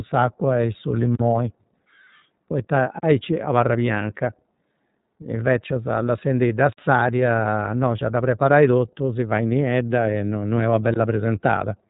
s'acua e su limoni, poita diaici abarrat bianca, invecias lassendidda a s'aria de noxi a dda preparai totu si fait niedda e non è non est una bella presentada.